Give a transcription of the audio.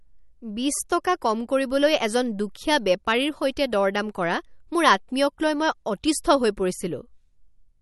বিছ টকা কম কৰিবলৈ এজন দুখীয়া বেপাৰীৰ সৈতে দৰ দাম কৰা মোৰ আত্মীয়কলৈ মই অতিষ্ঠ হৈ পৰিছিলোঁ।